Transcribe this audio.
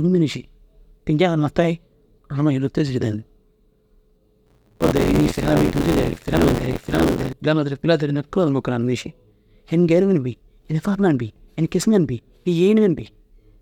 na ši kiŋcahal na tayi te sîri danni. Ôdu ininiŋ filaniŋa bini tûwidu derig filan ŋa derig filan ŋa derig jama derig filan ŋa derig kôoli gûro karanimmi. Ini geenime na bêi ini farime na bêi ini kisime na bêi ini farime na bêi ini kisime na bêi ini kisime na bêi ini yênime na bêi.